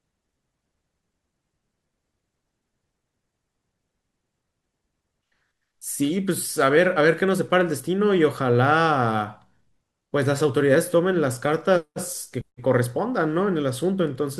Sí, pues a ver, a ver qué nos depara el destino y ojalá pues las autoridades tomen las cartas que correspondan, ¿no? En el asunto. Entonces,